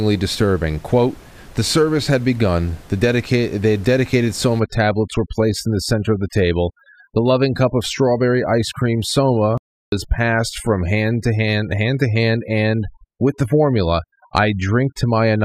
disturbing. Quote, the service had begun. The dedicated, the dedicated Soma tablets were placed in the center of the table. The loving cup of strawberry ice cream Soma was passed from hand to hand, hand to hand, and with the formula, I drink to my